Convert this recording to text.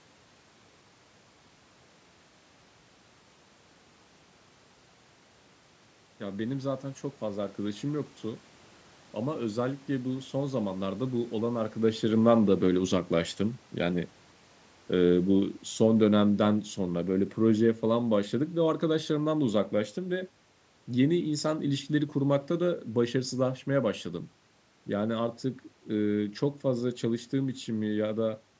Ya benim zaten çok fazla arkadaşım yoktu. Ama özellikle bu son zamanlarda bu olan arkadaşlarımdan da böyle uzaklaştım. Yani e, bu son dönemden sonra böyle projeye falan başladık ve o arkadaşlarımdan da uzaklaştım ve yeni insan ilişkileri kurmakta da başarısızlaşmaya başladım. Yani artık e, çok fazla çalıştığım için mi ya da